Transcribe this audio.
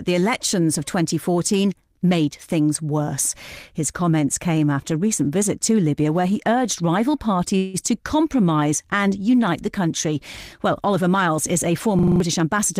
the elections of 2014 made things worse. His comments came after a recent visit to Libya, where he urged rival parties to compromise and unite the country. Well, Oliver Miles is a former British ambassador